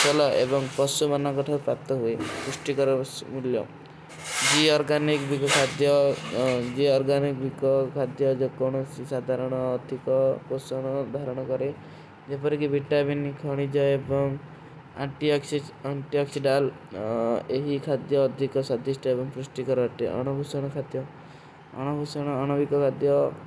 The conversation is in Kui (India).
ମାଧେର